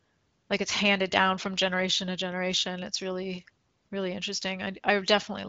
like it's handed down from generation to generation. It's really really interesting. I I definitely